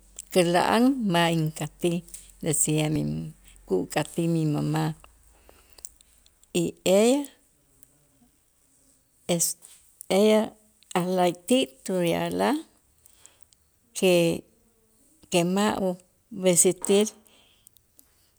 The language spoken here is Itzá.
käla'an ma' ink'atij decía min uk'atij mi mamá y ella es ella a' la'ayti' tuya'laj que que ma' ub'esitech